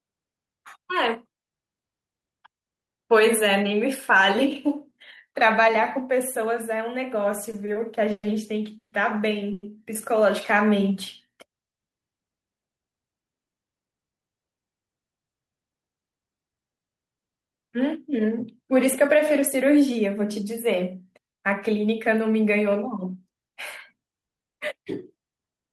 É. Pois é, nem me fale. Trabalhar com pessoas é um negócio, viu? Que a gente tem que estar bem psicologicamente. Uhum. Por isso que eu prefiro cirurgia, vou te dizer. A clínica não me enganou, não.